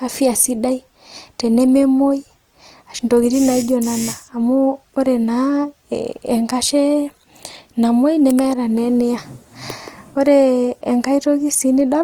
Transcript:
afya sidai tenememoi amu ore enkashe namwoi meeta eniya ore enkae toki nidol